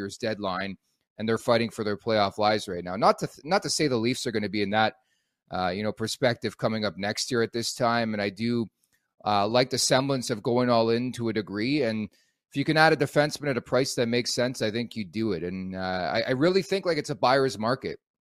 year's deadline and they're fighting for their playoff lives right now. Not to not to say the Leafs are going to be in that uh, you know, perspective coming up next year at this time. And I do uh, like the semblance of going all in to a degree. And if you can add a defenseman at a price that makes sense, I think you do it. And uh, I, I, really think like it's a buyer's market.